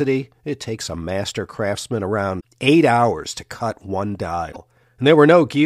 it takes a master craftsman around eight hours to cut one dial. And there were no